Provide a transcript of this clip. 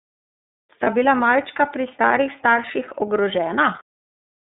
Sta bila malčka pri starih starših ogrožena?